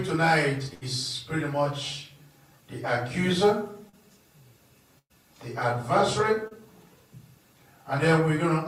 tonight is pretty much the accuser, the adversary, and then we're going to